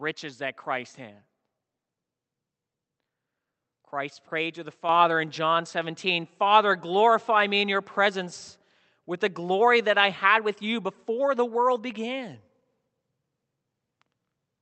riches that Christ had. Christ prayed to the Father in John 17 Father, glorify me in your presence with the glory that I had with you before the world began.